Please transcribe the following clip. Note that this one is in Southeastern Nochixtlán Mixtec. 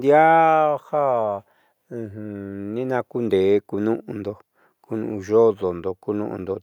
ndi'aa ja ninaakunde'e ku nuundo ku nuuyoo'dondo kunuundu